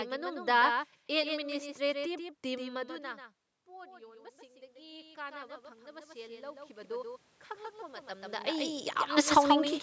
ꯃꯅꯨꯡꯗ ꯑꯦꯗꯃꯤꯅꯤꯁꯇ꯭ꯔꯣꯇꯤꯕ ꯇꯤꯝ ꯑꯗꯨꯅ ꯄꯣꯠ ꯌꯣꯟꯕꯁꯤꯡꯗꯒꯤ ꯀꯥꯟꯅꯕ ꯐꯪꯅꯕ ꯁꯦꯜ ꯂꯧꯈꯤꯕꯗꯨ ꯈꯪꯂꯛꯄ ꯃꯇꯝꯗ ꯑꯩ ꯌꯥꯝꯅ ꯁꯥꯎꯅꯤꯡꯈꯤ꯫